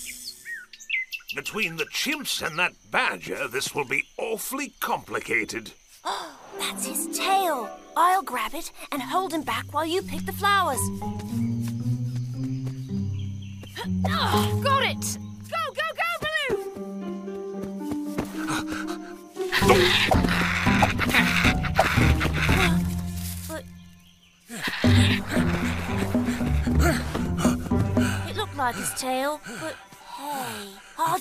Between the chimps and that badger, this will be awfully complicated. That's his tail. I'll grab it and hold him back while you pick the flowers. Oh, got it! Go, go, go, Baloo! it looked like his tail, but Hey,